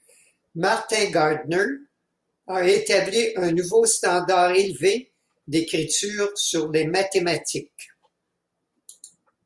Martin Gardner a établi un nouveau standard élevé d'écriture sur les mathématiques.